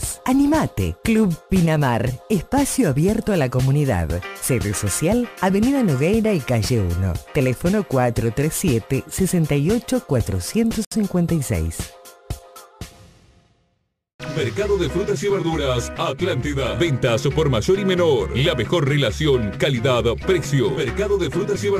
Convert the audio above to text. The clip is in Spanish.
Animate. Club Pinamar. Espacio abierto a la comunidad. Sede social, Avenida Nogueira y Calle 1. Teléfono 437 68 456. Mercado de Frutas y Verduras Atlántida. Ventas por mayor y menor. La mejor relación, calidad, precio. Mercado de Frutas y